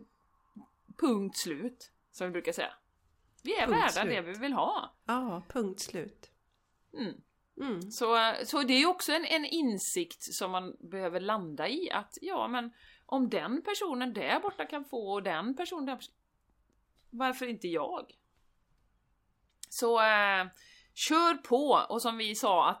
punkt slut, som vi brukar säga. Vi är punkt värda slut. det vi vill ha. Ja, punkt slut. Mm. Mm. Så, så det är också en, en insikt som man behöver landa i att ja men om den personen där borta kan få och den personen där varför inte jag? Så eh, kör på! Och som vi sa att